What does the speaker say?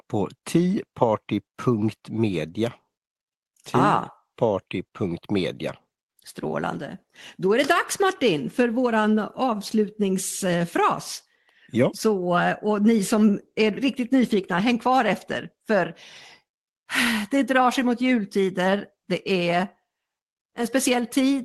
på tparty.media. Ah. tparty.media. Strålande. Då är det dags Martin för våran avslutningsfras. Ja. Så, och ni som är riktigt nyfikna, häng kvar efter. För det drar sig mot jultider, det är en speciell tid